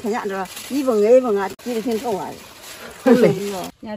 看天这，一风挨一风啊，地里挺臭啊。意。土嘞。伢